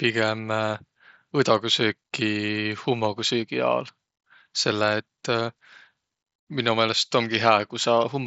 pigem õdagusüüki hummogusöögi aol, selle et selle et mino meelest omgi hää, ku saa